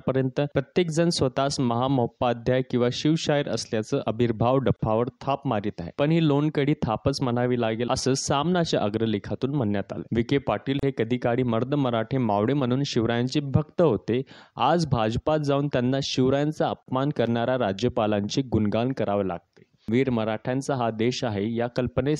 प्रत्येक जण स्वतःच महामहोपाध्याय किंवा शिवशाहीर असल्याचं अभिर्भाव डफावर थाप मारित आहे पण ही लोणकडी थापच म्हणावी लागेल असं सामनाच्या अग्र लेखातून म्हणण्यात आले विखे पाटील हे कधी काळी मर्द मराठे मावडे म्हणून शिवरायांचे भक्त होते आज भाजपात जाऊन त्यांना शिवरायांचा अपमान करणाऱ्या राज्यपालांचे गुणगान करावे लागते वीर मराठ्यांचा हा देश आहे या कल्पनेस